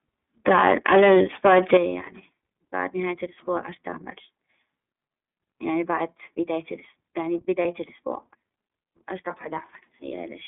على السبوع الجي يعني بعد نهاية السبوع اش دعمل يعني بعد بداية يعني ببداية السبوع اش دقعد اعمل هي هاي